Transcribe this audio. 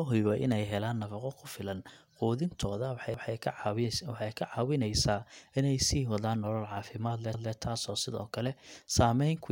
hubiyo in ay helaan nafaqo ku filan, quudintooda waxay ka caawineysaa inay sii wadaan nolol caafimaad leh, taasoo sidoo kale saameyn ku